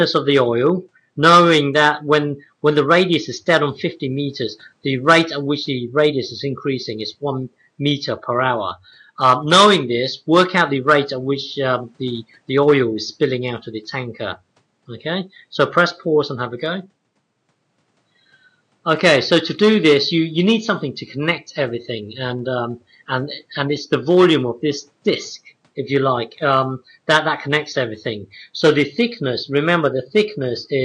of the oil, knowing that when when the radius is 10 on 50 meters, the rate at which the radius is increasing is one meter per hour. Um, knowing this, work out the rate at which um, the the oil is spilling out of the tanker. Okay, so press pause and have a go. Okay, so to do this, you you need something to connect everything, and um, and and it's the volume of this disk if you like, um, that that connects everything. So the thickness, remember, the thickness